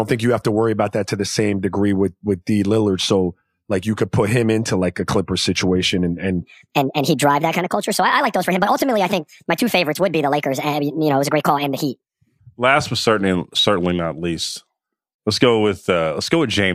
don't think you have to worry about that to the same degree with with D Lillard. So like you could put him into like a Clipper situation and and and and he drive that kind of culture. So I, I, like those for him. But ultimately, I think my two favorites would be the Lakers. And, you know, it was a great call and the Heat. Last but certainly certainly not least, let's go with uh, let's go with James